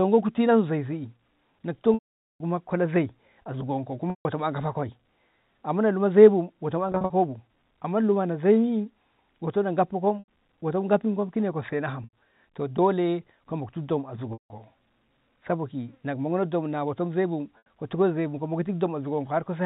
dongo ku tina ki so zoi naku tina kuma zugon ku a ramtano amma na luma zoi bu wo'oto ma a gafa koi bu amma na luma zoimi wo'oto gafiko wo'oto na gafiko to dole ka sena ham to dole ka moktu dom azugon ko sabo ki na ka mokno dom na wo'oton zoi bu ka mokti dom a zugonko har ka sai